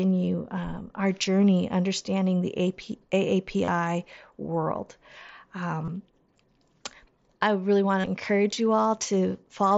continue um, our journey understanding the AP- AAPI world. Um, I really want to encourage you all to follow